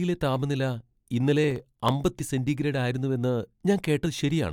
താപനില ഇന്നലെ അമ്പത്തി സെൻ്റിഗ്രേഡ് ആയിരുന്നുവെന്ന് ഞാൻ കേട്ടത് ശരിയാണോ?